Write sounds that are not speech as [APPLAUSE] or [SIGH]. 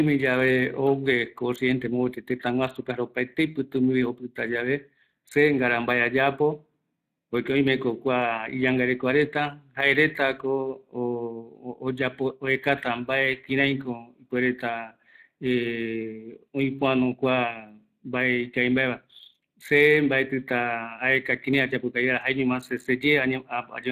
yave ogue mopeti korriente mopeti tëtaguasupe, jare opaetei pitumimbi opitayave, se ngara mbae ayapo, porque oimeko kua iyangarekoa reta, jaerata oyap, oekata mbae, kiraipo ipuereta [HESITATION] oipoano kua mbae ikavi mbae va, se mbaetita aeka kirai ayapo kavi vaera, jaeñoma se seye äpo ayembo